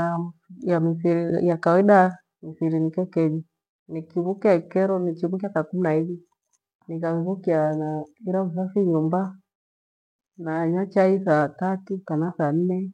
kwa mfiri ya kawaida mfiri nika kenyi nikivukia ikero nilinukia taa kumi na ivi nikamivukia nahira uthofinyumba nhywa chai thaa tatu kana thaa nne